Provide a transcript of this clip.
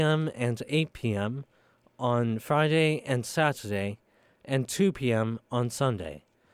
p.m. and 8 p.m. on Friday and Saturday, and 2 p.m. on Sunday.